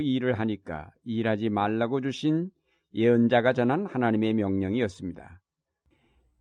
일을 하니까 일하지 말라고 주신 예언자가 전한 하나님의 명령이었습니다.